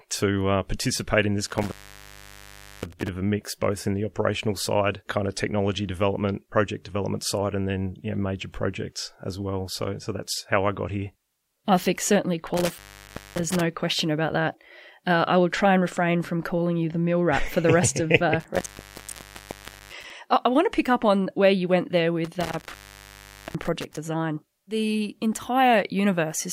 to uh, participate in this of a mix, both in the operational side, kind of technology development, project development side, and then you know, major projects as well. So, so that's how I got here. I think certainly no question about that. Uh, I will try and refrain from calling you the mill rat for the rest of uh, I, I want to pick up on where you went there with design. The entire universe is